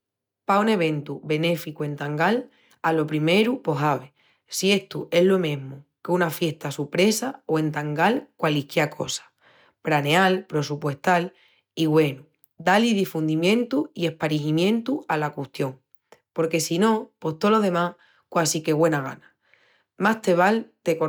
Pa un eventu benéficu entangal, alo primeru pos ave. Si estu es lo mesmu qu'una fiesta suspresa o entangal qualisquiá cosa. Praneal, prossupuestal i, güenu, da-li difundimientu i esparigimientu ala custión porque si no, pos tolo demás quasi que güena gana. Mas te val te